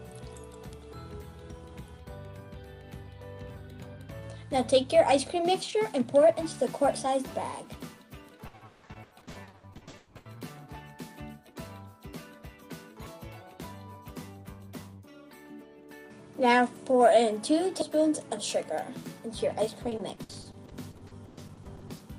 Now take your ice cream mixture and pour it into the quart-sized bag. Now pour in 2 tablespoons of sugar into your ice cream mix.